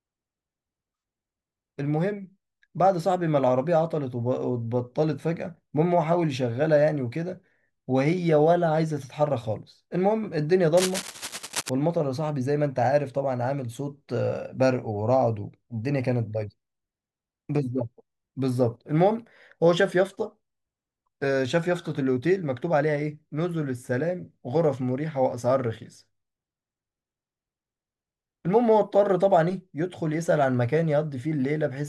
المهم بعد صاحبي ما العربية عطلت وب- واتبطلت فجأة المهم هو حاول يشغلها يعني وكده وهي ولا عايزة تتحرك خالص المهم الدنيا ضلمة والمطر يا صاحبي زي ما انت عارف طبعا عامل صوت آه، برق ورعد والدنيا كانت بايظه بالظبط بالظبط المهم هو شاف يافطه آه، شاف يافطه الاوتيل مكتوب عليها ايه نزل السلام غرف مريحه واسعار رخيصه المهم هو اضطر طبعا ايه يدخل يسأل عن مكان يقضي فيه الليله بحيث